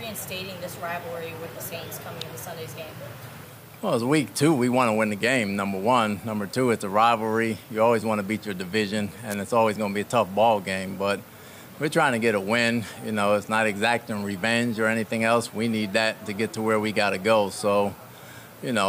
reinstating this rivalry with the Saints coming into Sunday's game? Well, it's week two. We want to win the game, number one. Number two, it's a rivalry. You always want to beat your division, and it's always going to be a tough ball game. But we're trying to get a win. You know, it's not exacting revenge or anything else. We need that to get to where we got to go. So you know,